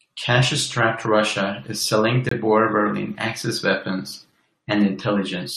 Cash-strapped Russia is selling the Boer-Berlin Axis weapons and intelligence.